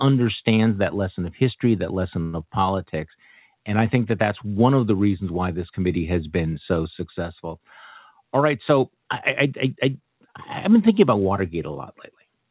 understands that lesson of history that lesson of politics and i think that that's one of the reasons why this committee has been so successful all right so i i, I, I I've been thinking about Watergate a lot lately,